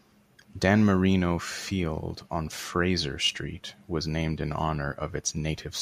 Dan Marino Field on Frazier Street was named in honor of its native